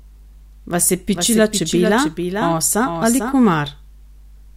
Vas je pičila čebela, osa ali komar?